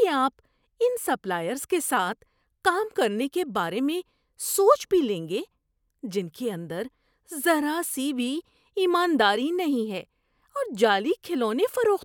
کہ آپ ان سپلائرز کے ساتھ کام کرنے کے بارے میں سوچ بھی لیں گے جن کے اندر ذرا سی بھی ایمانداری نہیں ہے اور جعلی کھلونے فروخت